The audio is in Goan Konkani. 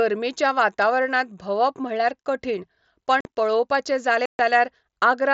गर्मेच्या वातावरणांत भोंवप म्हळ्यार कठीण, पण पळोवपाचें जालें जाल्यार आग्रा